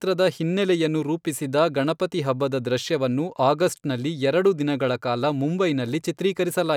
ಹಿನ್ನೆಲೆಯನ್ನು ರೂಪಿಸಿದ ಗಣಪತಿ ಹಬ್ಬದ ದೃಶ್ಯವನ್ನು ಆಗಸ್ಟ್ನಲ್ಲಿ ಎರಡು ದಿನಗಳ ಕಾಲ ಮುಂಬೈನಲ್ಲಿ ಚಿತ್ರೀಕರಿಸಲಾಯಿತು.